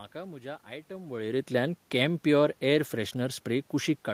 म्हाका म्हज्या आयटम वळेरेंतल्यान कैम्प्योर एयर फ्रेशनर स्प्रे कुशीक